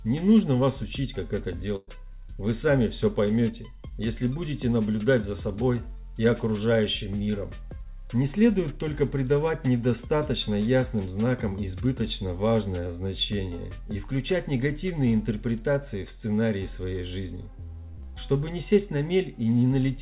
Не нужно вас учить, как это делать. Вы сами все поймете, если будете наблюдать за собой и окружающим миром. Не следует только придавать недостаточно ясным знакам избыточно важное значение и включать негативные интерпретации в сценарии своей жизни. Чтобы не сесть на мель и не налететь